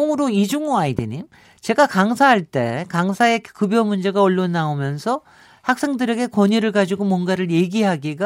콩으로 이중호 아이디님. 제가 강사할 때 강사의 급여 문제가 언론 나오면서 학생들에게 권위를 가지고 뭔가를 얘기하기가